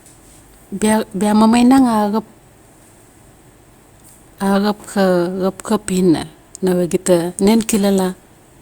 Bia- bia mamainang axap axap xa xap xap ina nawe gita na xilala